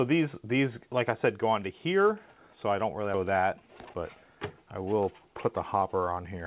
these, these, like I said, go onto here, so I don't really have that, but I will put the hopper on here.